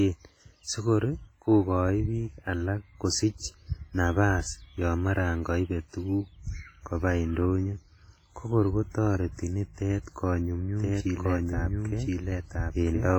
sikor kokoik bik alak kosich napas yon maran koibe tuguk kobaa indonyo, kokor kotoreti nitet konyumyum chiletab kee en